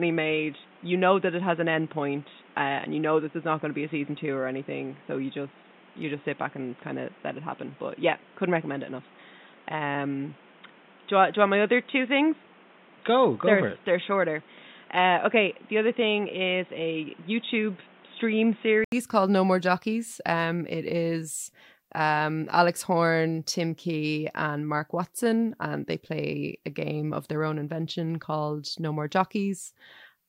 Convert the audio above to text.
made. You know that it has an end point, uh, and you know that there's not going to be a season two or anything. So you just you just sit back and kind of let it happen. But yeah, couldn't recommend it enough. Um, do I do I want my other two things? Go, go they're, for it. They're shorter. Uh, okay, the other thing is a YouTube stream series called No More Jockeys. Um, it is um, Alex Horne, Tim Key, and Mark Watson, and they play a game of their own invention called No More Jockeys,